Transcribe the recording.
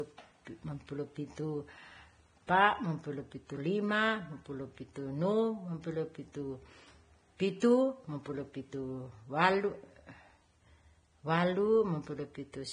mampulo pitu pa, mapulo pitu lima, mampulo pitu num, mampulo pitu pitu, mampolu pitu walu, mampulo pitu